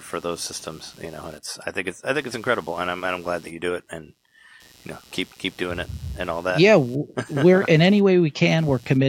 for those systems. You know, and it's I think it's I think it's incredible, and I'm and I'm glad that you do it, and you know, keep keep doing it and all that. Yeah, we're in any way we can, we're committed